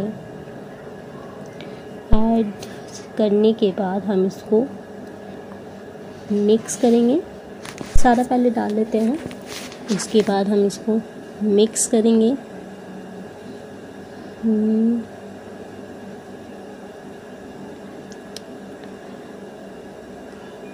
add करने के बाद हम इसको मिक्स करेंगे सारा पहले डाल लेते हैं उसके बाद हम इसको मिक्स करेंगे चलो